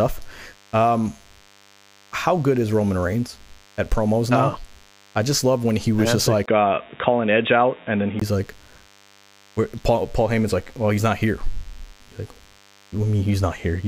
stuff. Um, how good is Roman Reigns at promos now? Oh. I just love when he was just like, like uh, calling Edge out, and then he's like, Paul Paul Heyman's like, well, he's not here. He's like, what mean he's not here? He's